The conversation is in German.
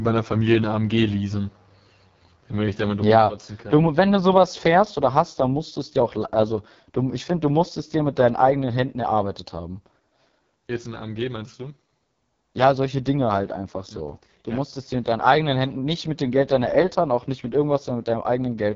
meiner Familie eine AMG leasen. Damit ich damit rumkotzen ja, kann. Du, wenn du sowas fährst oder hast, dann musst du es dir auch. Also, du, ich finde, du musst es dir mit deinen eigenen Händen erarbeitet haben. Jetzt ein AMG, meinst du? Ja, solche Dinge halt einfach so. Ja. Du ja. musst es dir mit deinen eigenen Händen, nicht mit dem Geld deiner Eltern, auch nicht mit irgendwas, sondern mit deinem eigenen Geld,